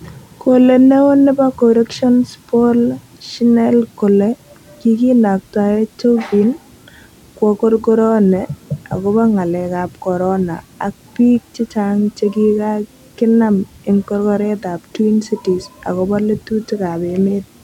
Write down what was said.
Kole neo nepo Corrections Paul Schnell kole kikinaktae Chauvin kwoo korokoroni akopo ngalek ap Corona ak pik chechang che kiakenam in korokoret ap Twin Cities akopo lelutik ap emet.